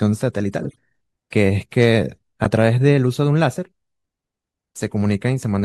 satelital que es que a través del uso de un láser se comunican y se mandan